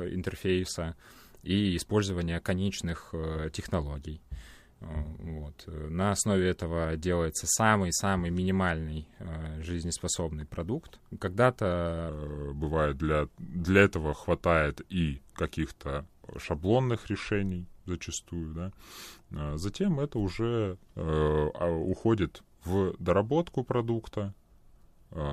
интерфейса, и использование конечных э, технологий. Э, вот. На основе этого делается самый-самый минимальный э, жизнеспособный продукт. Когда-то э, бывает для, для этого хватает и каких-то шаблонных решений зачастую, да. А затем это уже э, а, уходит в доработку продукта,